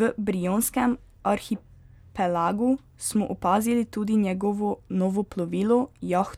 V brionskem arhipelagu smo opazili tudi njegovo novo plovilo, jahto